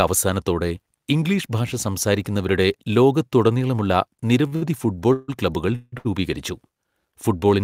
അവസാനത്തോടെ, ഇംഗ്ലീഷ് ഭാഷ സംസാരിക്കുന്നവരുടെ ലോകത്തുടനീളമുള്ള നിരവധി ഫുട്ബോൾ ക്ലബ്ബുകൾ രൂപീകരിച്ചു, ഫുട്ബോളിന്റെ